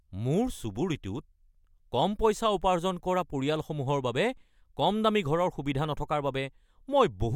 মোৰ চুবুৰীটোত কম পইচা উপাৰ্জন কৰা পৰিয়ালসমূহৰ বাবে কমদামী ঘৰৰ সুবিধা নথকাৰ বাবে মই